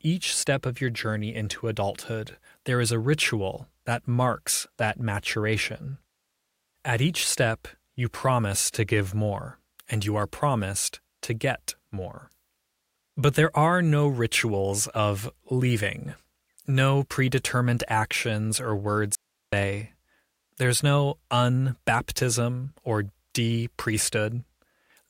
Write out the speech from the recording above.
each step of your journey into adulthood, there is a ritual that marks that maturation. At each step, you promise to give more, and you are promised to get more. But there are no rituals of leaving, no predetermined actions or words say. There's no unbaptism or de priesthood.